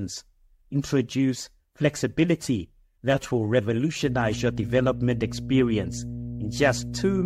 introduce flexibility that will revolutionize your development experience in just two